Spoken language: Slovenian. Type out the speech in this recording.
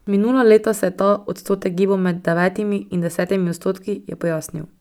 Minula leta se je ta odstotek gibal med devetimi in desetimi odstotki, je pojasnil.